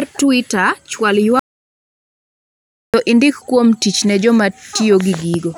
twita chwal ywak indik kuom tich ne jomatiyo gi gigo